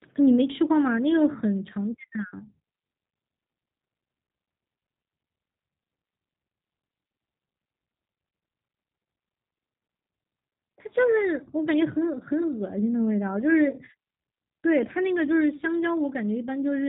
你没吃过吗？那个很常它就是我感觉很恶很恶心的味道，就是对它那个就是香蕉，我感觉一般就